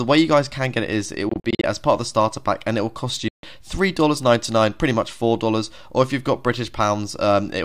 the way you guys can get it is it will be as part of the starter pack, and it will cost you $3.99, pretty much $4, or if you've got British pounds, um, it